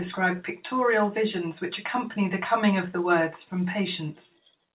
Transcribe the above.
described pictorial visions which accompany the coming of the words from Patience.